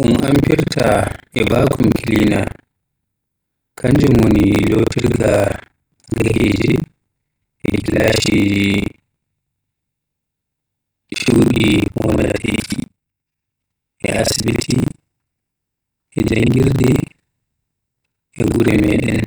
un amfirta vacuum cleaner hanjun woni lotirga geheje e gilashije cuudi fondaateki e asibiti, e janngirde e gure meden.